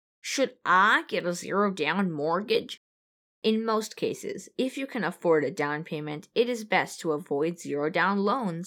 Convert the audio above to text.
Should I get a zero down mortgage? In most cases, if you can afford a down payment, it is best to avoid zero down loans.